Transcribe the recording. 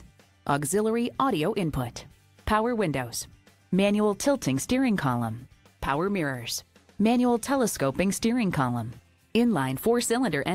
Auxiliary audio input, power windows, manual tilting steering column, power mirrors, manual telescoping steering column, inline four-cylinder